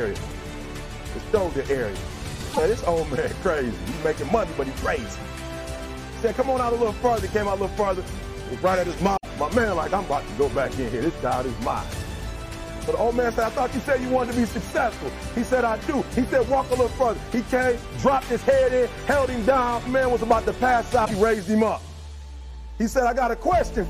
the Stoga area. But this old man crazy. He's making money, but he's crazy. He said, come on out a little farther. Came out a little farther. Was right at his mouth. My man like, I'm about to go back in here. This child is mine. So the old man said, I thought you said you wanted to be successful. He said, I do. He said, walk a little further. He came, dropped his head in, held him down. The man was about to pass out. He raised him up. He said, I got a question